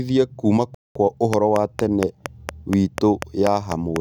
kuuma kwa úhoro wa tene wiitũ ya hamwe.